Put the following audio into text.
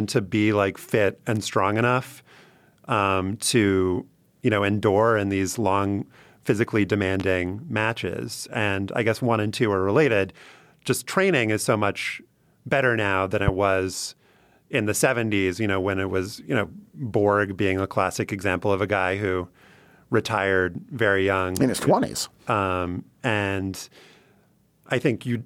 and to be like fit and strong enough um, to you know endure in these long physically demanding matches and i guess one and two are related just training is so much better now than it was in the 70s you know when it was you know borg being a classic example of a guy who retired very young in his 20s um, and I think you